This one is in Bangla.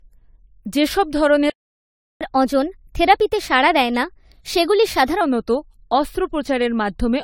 যে সব ধরনের অঁজন থেরাপিতে সাড়া দেয় না সেগুলি সাধারণত অস্ত্রোপচারের মাধ্যমে